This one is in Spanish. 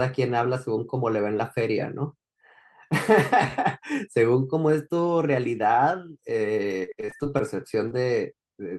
quien habla según cómo le va en la feria, ¿no? Según cómo es tu realidad, eh, es tu percepción de, de-